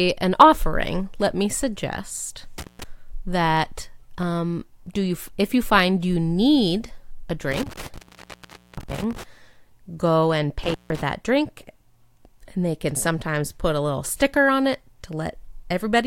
an offering let me suggest that um do you if you find you need a drink go and pay that drink and they can sometimes put a little sticker on it to let everybody